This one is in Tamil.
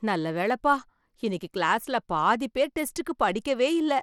நல்ல வேலப்பா இன்னைக்கு கிளாஸ்ல பாதி பேர் டெஸ்டுக்கு படிக்கவே இல்லை